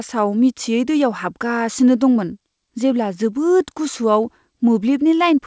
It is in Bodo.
मिथियै दैयाव हाबगासिनो दंमोन जेब्ला जोबोद गुसुआव मोब्लिबनि लाइनफोरा